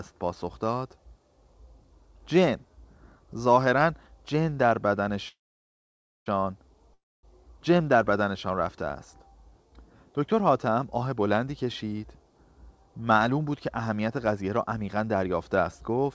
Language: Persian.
پاسخ داد جن ظاهرا جن در بدنشان جن در بدنشان رفته است دکتر حاتم آه بلندی کشید معلوم بود که اهمیت قضیه را عمیقا دریافته است گفت